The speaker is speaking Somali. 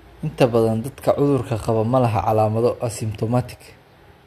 Inta badan dadka cudurka qaba ma laha calaamado ( asymptomatic).